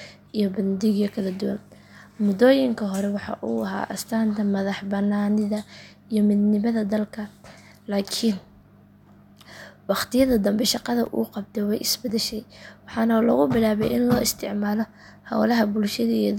iyo bandhigyo kala duwan muddooyinkii hore waxaa uu ahaa astaanta madaxbannaanida iyo midnimada dalka laakiin waqtiyada dambe shaqada uu qabto way is beddeshay waxaana lagu bilaabay in loo isticmaalo howlaha bulshada iyo